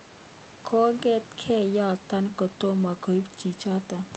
Kongetkei yotok kotomo kobit chichotok.